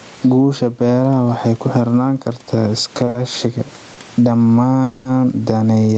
Guusha beeraha waxay ku xirnaan kartaa iskaashiga dhammaan daneeyayaasha.